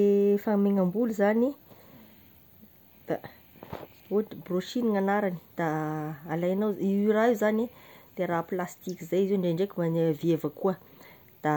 fanamaignambolo zagny, da ohatry brushing gn'agnarany da alaignao, io raha io zagny de raha plastique zay izy io ndraindraiky koa gne vy avao akoa, da